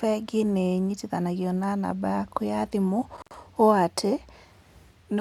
bengi nĩ ĩnyitithanagio na namba yaku ya thimũ ũũ atĩ no